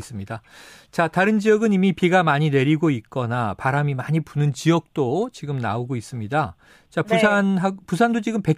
있습니다. 자, 다른 지역은 이미 비가 많이 내리고 있거나 바람이 많이 부는 지역도 지금 나오고 있습니다. 자, 부산 네. 부산도 지금